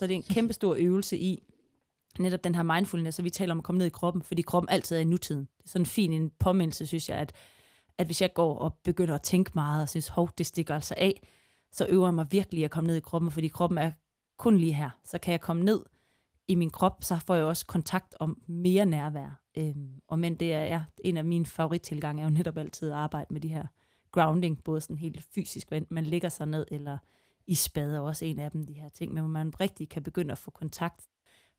det er en kæmpe stor øvelse i netop den her mindfulness, så vi taler om at komme ned i kroppen, fordi kroppen altid er i nutiden. Det er sådan en fin en påmindelse, synes jeg, at, at hvis jeg går og begynder at tænke meget og synes, hov, det stikker altså af, så øver jeg mig virkelig at komme ned i kroppen, fordi kroppen er kun lige her. Så kan jeg komme ned i min krop, så får jeg også kontakt om mere nærvær. Øhm, og men det er ja, en af mine favorittilgange, er jo netop altid at arbejde med de her grounding, både sådan helt fysisk, hvor man ligger sig ned, eller i spade er også en af dem, de her ting, men hvor man rigtig kan begynde at få kontakt.